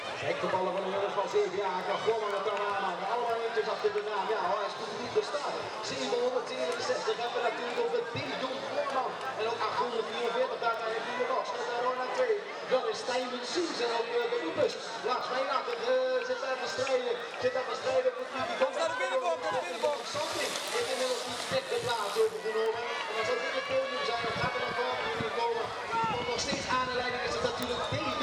De ballen van de jongens van Zeevia, met en naam Allemaal eentjes achter de naam. Ja, hij is goed niet bestaan. 767 hebben we natuurlijk op de biljoen voorman. En ook 844, daarna heeft hij de box. En daarna naar 2. Dat is Stijmen Soes en ook eh, de Roepers. Lars Wijnakker eh, zit daar te strijden. Zit daar te strijden voor de Komt naar de binnenbox, naar de binnenbox. Santi heeft inmiddels die derde plaats overgenomen. En dan zal dit het podium zijn. Dat gaat er nog komen. Die komt nog steeds aan de leiding.